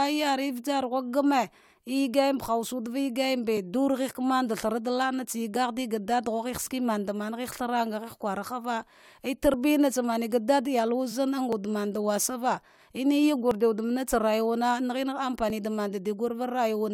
ei yare shagame veyagama hansa wude, e yagandur ghe kaman da thana da lantse, ya gaghdi gadala shike man ghehe thara, ngahehe kwara hava ie larbayama sa mone ga dada iyawa zane awa da manda wasaki, e yagurdiwa wudu mantsa rayuwana. naghen afantsa mandidi gurva netsu rayuwane